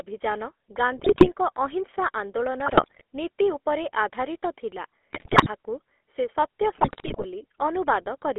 ଅଭିଯାନ ଗାନ୍ଧୀଜୀଙ୍କ ଅହିଂସା ଆନ୍ଦୋଳନର ନୀତି ଉପରେ ଆଧାରିତ ଥିଲା । ଯାହାକୁ ସେ ସତ୍ୟ-ଶକ୍ତି ବୋଲି ଅନୁବାଦ